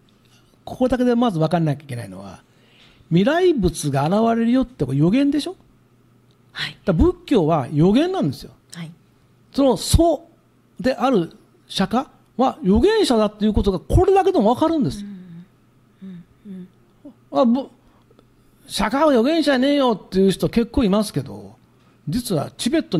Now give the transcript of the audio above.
ここだけでまず分かんなきゃいけないのは未来物が現れるよってこれ予言でしょ、はい、だ仏教は予言なんですよ、はい、その祖である釈迦は預言者だっていうことがこれだけでも分かるんです、うんうんうん、あ釈迦は預言者ねえよっていう人結構いますけど、実はチベット